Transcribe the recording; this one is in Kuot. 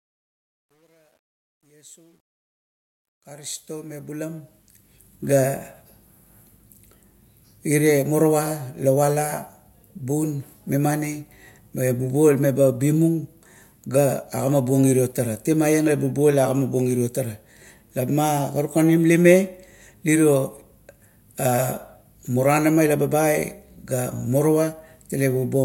uvara iesu karisito mebulam ga irea morowa la vala bun. Memani? Mebubuo leba bimung ga amabuong irio tara. Temaieng mebubuo la agama buong ireo tara. Lama karukan lime irio a muranama ila babai, ga morowa, tale.